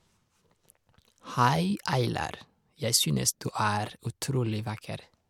Hei Aylar, jeg synes du er utrolig vakker!